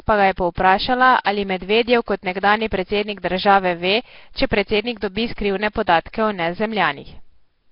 pa ga je povprašala, ali Medvedjev kot nekdanji predsednik države ve, če predsednik dobi skrivne podatke o Nezemljanih.